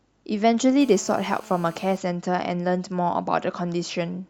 eventually they sought help from a care centre and learnt more about the condition